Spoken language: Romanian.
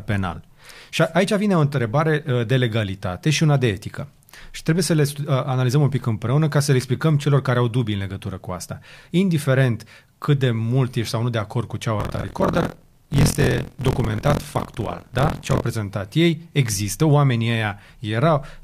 penal. Și a, aici vine o întrebare uh, de legalitate și una de etică. Și trebuie să le uh, analizăm un pic împreună ca să le explicăm celor care au dubii în legătură cu asta. Indiferent cât de mult ești sau nu de acord cu ce au arătat Recorder, este documentat factual, da? Ce au prezentat ei există, oamenii aia erau,